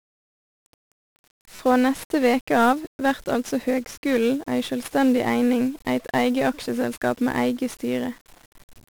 Frå neste veke av vert altså høgskulen ei sjølvstendig eining, eit eige aksjeselskap med eige styre.